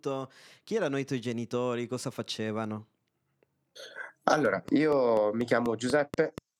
chi erano i tuoi genitori, cosa facevano. Allora, io mi chiamo Giuseppe,